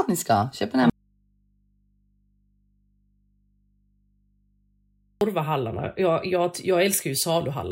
ni ska! Köpenhamn torvahallarna. Jag, jag, jag älskar ju saluhallar.